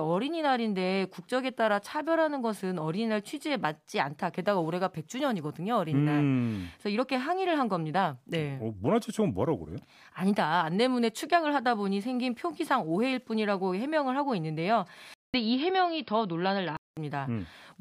어린이날인데 국적에 따라 차별하는 것은 어린이날 취지에 맞지 않다. 게다가 올해가 100주년이거든요. 어린이날. 음. 그래서 이렇게 항의를 한 겁니다. 네. 어, 문화재청은 뭐라고 그래요? 아니다. 안내문에 축약을 하다 보니 생긴 표기상 오해일 뿐이라고 해명을 하고 있는데요. 근데 이 해명이 더 논란을 낳았습니다. 음.